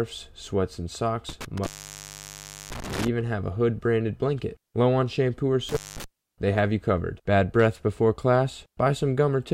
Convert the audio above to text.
sweats and socks, even have a Hood branded blanket. Low on shampoo or soap? They have you covered. Bad breath before class? Buy some gum or Tic